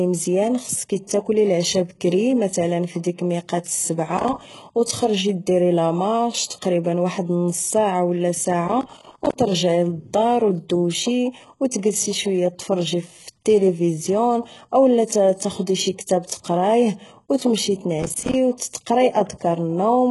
مزيان خصكي تاكلي العشا بكري مثلا فديك ميقات السبعة و تخرجي ديري لامارش تقريبا واحد نص ساعة و لا ساعة و ترجعي للدار و دوشي وتكلسي شوية تفرجي فالتلفزيون او لا تاخدي شي كتاب تقرايه و تمشي تنعسي و تقراي ادكار النوم